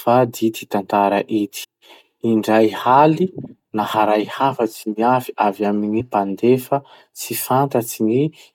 azafady ity tantara ity: Indray haly, naharay hafatsy miafy avy amin'ny mpandefa tsy fantatsy ny